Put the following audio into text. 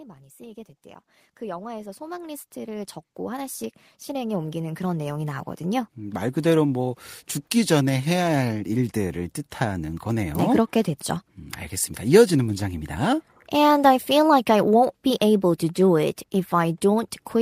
많이 쓰이게 됐대요. 그 영화에서 소망 체크리스트를 적고 하나씩 실행에 옮기는 그런 내용이 나오거든요. 음, 말 그대로 뭐 죽기 전에 해야 할 일들을 뜻하는 거네요. 네, 그렇게 됐죠. 음, 알겠습니다. 이어지는 문장입니다. And I feel like I won't be able to do it if I don't quit